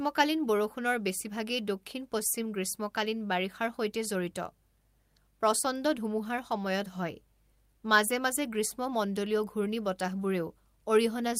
গ্ৰীষ্মকালীন বৰষুণৰ বেছিভাগেই দক্ষিণ পশ্চিম গ্ৰীষ্মকালীন বাৰিষাৰ সৈতে জড়িত প্ৰচণ্ড ধুমুহাৰ সময়ত হয় মাজে মাজে গ্ৰীষ্মমণ্ডলীয় ঘূৰ্ণীবতাহবোৰেও অৰিহণা